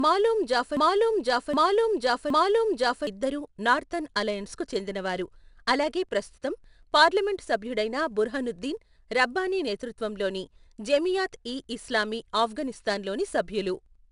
ఇద్దరూ నార్తర్న్ అలయన్స్కు చెందినవారు, అలాగే ప్రస్తుతం పార్లమెంటు సభ్యుడైన బుర్హానుద్దీన్ రబ్బానీ నేతృత్వంలోని జమియాత్ ఇ ఇస్లామీ ఆఫ్ఘనిస్తాన్లోని సభ్యులు.